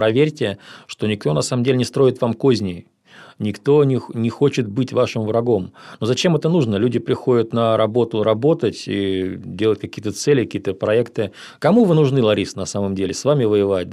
проверьте, что никто на самом деле не строит вам козни. Никто не, не хочет быть вашим врагом. Но зачем это нужно? Люди приходят на работу работать и делать какие-то цели, какие-то проекты. Кому вы нужны, Ларис, на самом деле? С вами воевать,